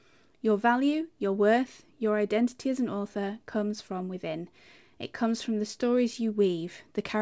Your value, your worth, your identity as an author comes from within. It comes from the stories you weave, the